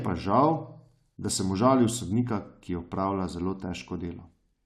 pa žal, da sem užalil sodnika, ki opravlja zelo težko delo.